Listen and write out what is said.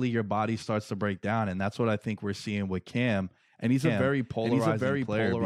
your body starts to break down. And that's what I think we're seeing with Cam. And he's a very polarizing player